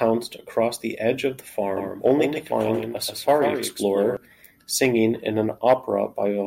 pounced across the edge of the farm, only to find a safari explorer singing an opera by